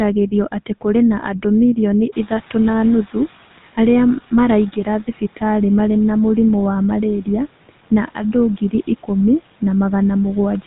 kwĩgeragĩrio atĩ kũrĩ na andũ milioni ithatũ na nuthu arĩa maraingĩra thibitarĩ marĩ na mũrimũ wa malaria na andũ ngiri ikũmi na magana mugwaja